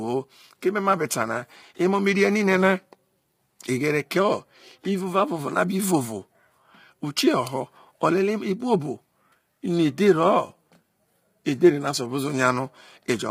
voho eqhe̱re̱ ku o̱ iroraro no abiroro uke no ho̱ ole lie ibuobu no edhere no a suppose nya no ejo̱